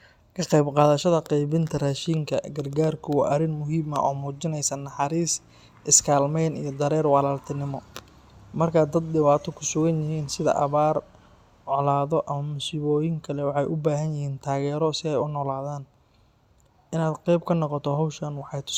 Ka qaybqaadashada qaybinta raashinka gargaarku waa arrin muhiim ah oo muujinaysa naxariis, is-kaalmayn iyo dareen walaaltinimo. Marka dad dhibaato ku sugan yihiin sida abaar, colaado ama masiibooyin kale, waxay u baahan yihiin taageero si ay u noolaadaan. Inaad qayb ka noqoto hawshan waxay